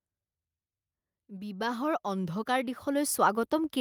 বিবাহৰ অন্ধকাৰ দিশলৈ স্বাগতম কেনেকুৱা